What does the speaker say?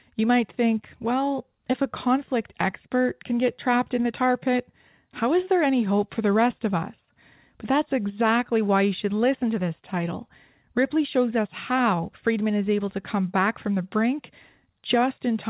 you might think, well, if a conflict expert can get trapped in the tar pit, how is there any hope for the rest of us? But that's exactly why you should listen to this title. Ripley shows us how Friedman is able to come back from the brink just in